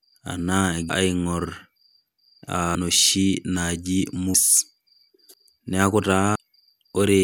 enaa Egira aing'or noshi naaji movies neeku taa oree